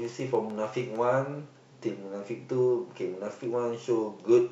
you see from Munafik one till Munafik two K Munafik one show good